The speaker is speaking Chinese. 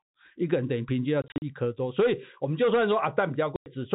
一个人等于平均要吃一颗多，所以我们就算说啊蛋比较贵，只算